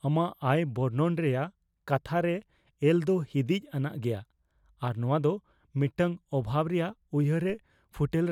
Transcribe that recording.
ᱟᱢᱟᱜ ᱟᱭ ᱵᱚᱨᱱᱚᱱ ᱨᱮᱭᱟᱜ ᱠᱟᱛᱷᱟ ᱨᱮ ᱮᱞ ᱫᱚ ᱦᱤᱸᱫᱤᱡ ᱟᱱᱟᱜ ᱜᱮᱭᱟ, ᱟᱨ ᱱᱚᱶᱟ ᱫᱚ ᱢᱤᱫᱴᱟᱝ ᱚᱵᱷᱟᱵᱽ ᱨᱮᱭᱟᱜ ᱩᱭᱦᱟᱹᱨ ᱮ ᱯᱷᱩᱴᱮᱞ